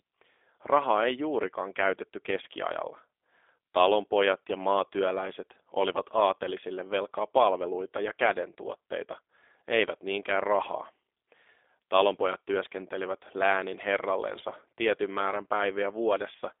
Rahaa ei juurikaan käytetty keskiajalla. Talonpojat ja maatyöläiset olivat aatelisille velkaa palveluita ja kädentuotteita, eivät niinkään rahaa. Talonpojat työskentelivät läänin herrallensa tietyn määrän päiviä vuodessa –